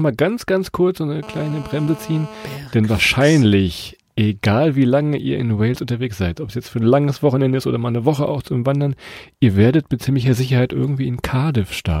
nochmal ganz, ganz kurz so eine kleine Bremse ziehen. Bergfax. Denn wahrscheinlich, egal wie lange ihr in Wales unterwegs seid, ob es jetzt für ein langes Wochenende ist oder mal eine Woche auch zum Wandern, ihr werdet mit ziemlicher Sicherheit irgendwie in Cardiff starten,